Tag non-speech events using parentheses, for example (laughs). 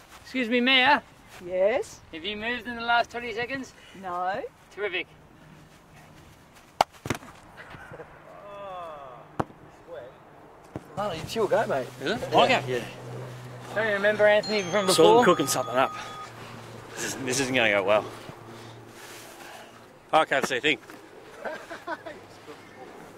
(laughs) Excuse me, Mia. Yes? Have you moved in the last 20 seconds? No. Terrific. Oh, you your go, mate. Is Yeah. Okay. Yeah. Don't remember Anthony from before. Saw cooking something up. This, is, not going to go well. I can't see a thing. (laughs)